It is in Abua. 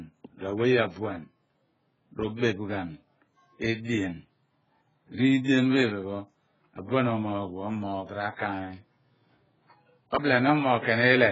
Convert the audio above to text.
r´aweye abuan r´obeph ghan edien riigien pho iphen pho abulo omoogh bo omoogh rakaainy obui omoogh ke ini ihcel